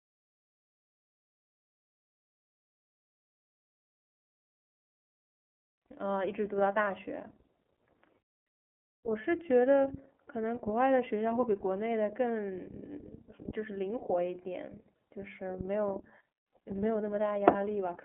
啊，一直读到大学，我是觉得可能国外的学校会比国内的更就是灵活一点，就是没有没有那么大压力吧，可